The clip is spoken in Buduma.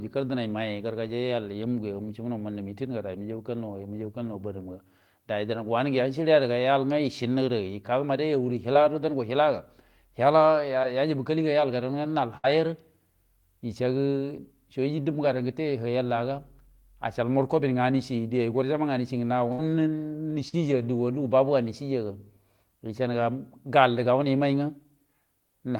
a ijaba kalno waninge yai shiryadino kingede ye mai gede au ge hila ga dam mudu hila ga yala yaji yingadan wo ya yucgi sopo dimmari geri kette na yallaga, cal markulbin hi ge hi ye gorjoma gadan hiro wo gindi wo ci yegero lugu gaboo ci ga waca niga gal da gamai yimenga